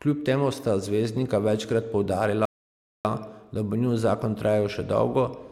Kljub temu sta zvezdnika večkrat poudarila, da bo njun zakon trajal še dolgo,